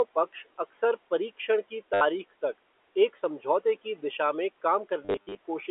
पक्ष अक्सर परीक्षण की तारीख तक एक समझौते की दिशा में काम करने की कोशिश